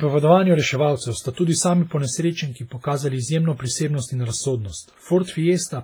pripovedovanju reševalcev sta tudi sami ponesrečenki pokazali izjemno prisebnost in razsodnost, ford fiesta